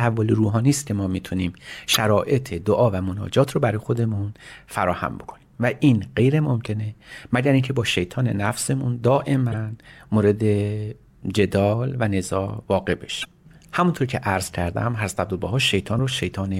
تحول روحانی است که ما میتونیم شرایط دعا و مناجات رو برای خودمون فراهم بکنیم و این غیر ممکنه مگر اینکه با شیطان نفسمون دائما مورد جدال و نزاع واقع بشیم همونطور که عرض کردم هر عبدالبها شیطان رو شیطان